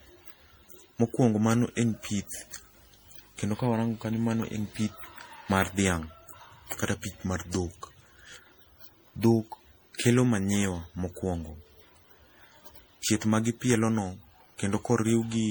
Mokuongo mano en pith, kendo kawarango kanyo mano en pith mar dhiang' kata pith mar dhok. Dhok kelo manure mokuongo. Chieth ma gi pielono kendo koriw gi